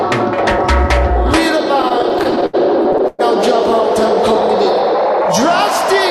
Read along, now jump out and come with it. Drastic,